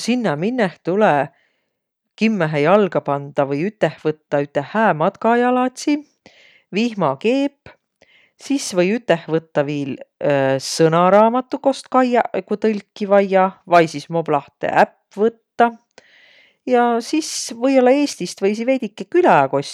sinnäq minneh tulõ kimmähe jalga pandaq vai üteh võttaq üteq hääq matkajaladsiq, vihmakeem. Sis või üteh võttaq viil sõnaraamadu, kost kaiaq, ku tõlkiq vaia, vai sis moblahtõ äpp võttaq. Ja sis või-ollaq Eestist võisiq veidike küläkost